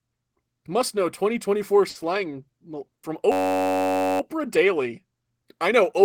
Must know 2024 slang from Oprah Daily. I know